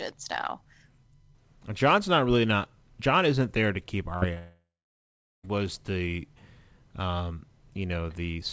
vengeance now. John's not really not. John isn't there to keep Arya was the, um, you know, the